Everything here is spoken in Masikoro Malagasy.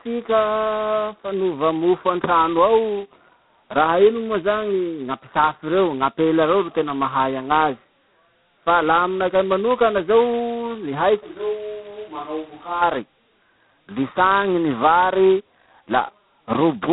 fikafika fanaova mofo antrano ao. Raha iny moa zany gn'ampisafy reo gn'apela reo ro tena mahay agn'azy. Fa laha aminakahy manoka zao, ny haiko zao manao mokary. Lisagny ny vary la robohy